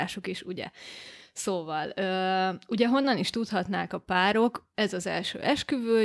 is, ugye. Szóval, ugye honnan is tudhatnák a párok, ez az első esküvőjük,